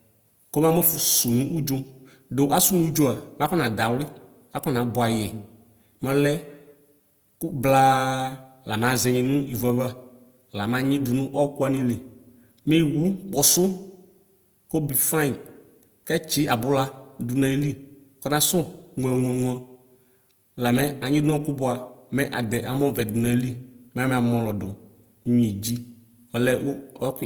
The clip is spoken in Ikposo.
kɔmakɔf sʋnʋ ʋdzo dʋ asʋ nʋ ʋdzoa mafɔnadawli akɔnabʋɛ ayɛ malɛ kʋ blaa lama mazɛnyi nivʋava la manyi dʋnʋ ɔkʋ wani li mewʋ kpɔsʋ kobi fanyi kɛtsi abula dʋnʋ ayili kɔnasʋ ŋaŋaŋa lamɛ anyidʋ nokʋ bʋa mɛ adɛ amɔvɛ dʋnayili mɛma mɔlɔdʋ mʋ miedzi ɔlɛ ʋk ɔkʋ